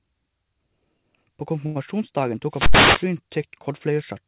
På konfirmasjonsdagen tok han på seg et brunt, tykt kordfløyelsskjørt.